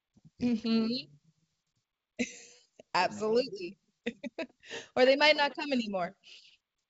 Mhm, absolutely. Or they might not come anymore.